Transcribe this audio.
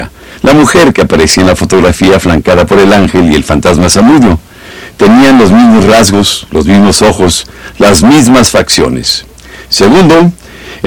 la mujer que aparecía en la fotografía flancada por el ángel y el fantasma zamudio Tenían los mismos rasgos, los mismos ojos, las mismas facciones. Segundo,